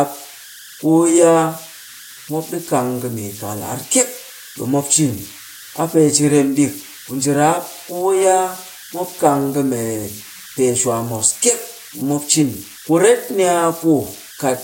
ku wuyaa mop ɗi kang kɨ mee kakal ar kyek ɓe mop cin. A pee cirem ɗik ku njiraap ku wuyaa mop kang kɨ mee pee shwa mos kyek, ɓe mop cin. Kuret ni a ku kat